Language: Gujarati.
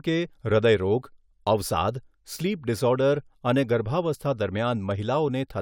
કે હૃદય રોગ, અવસાદ, સ્લીપ ડિસઑર્ડર અને ગર્ભાવસ્થા દરમિયાન મહિલાઓને